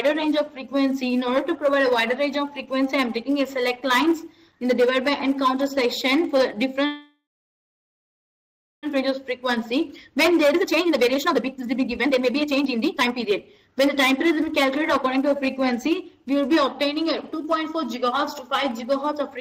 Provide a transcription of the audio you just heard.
range of frequency. In order to provide a wider range of frequency, I am taking a select lines in the divide by n counter section for the different range of frequency. When there is a change in the variation of the bits will be given, there may be a change in the time period. When the time period is calculated according to a frequency, we will be obtaining a 2.4 GHz to 5 GHz of